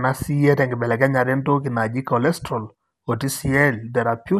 sie tenkibelekenyata entoki naaji cholesterol o TCl Therapeutic